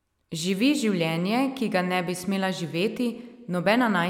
Živi življenje, ki ga ne bi smela živeti nobena